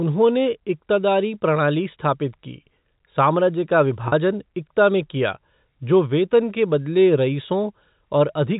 उन्होंनें इक्तादारी प्रणाली स्थापित की, साम्राज्य का विभाजन इक्ता में किया, जो वेतन के बदले रईसों और